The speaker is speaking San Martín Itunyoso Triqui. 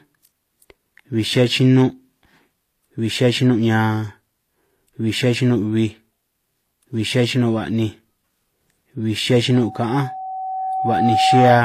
bij xihia yinun', bij xihia yinun' ñan, bij xihia yinun' bbij, bij xihia yinun' ba'ninj, bij yinun' kaan, ba'nij xihia,